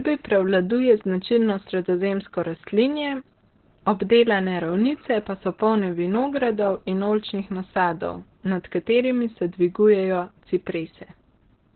prevladuje značilno sredozemsko rastlinje, obdelane ravnice pa so polne vinogradov in oljčnih nasadov, nad katerimi se dvigujejo ciprese.